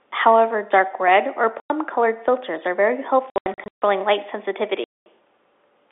However, dark red or plum colored filters are very helpful in controlling light sensitivity.